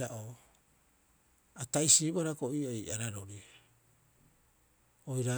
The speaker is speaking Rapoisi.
aira'oo. A ta'isiibohara hioko'i ii'aa iiararori oirarei